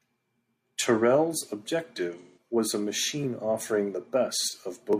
Terrell's objective was a machine offering the best of both